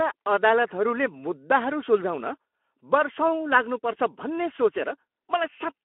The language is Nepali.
अदालतहरूले मुद्दाहरू सुल्झाउन वर्षौँ लाग्नुपर्छ भन्ने सोचेर मलाई साँच्चै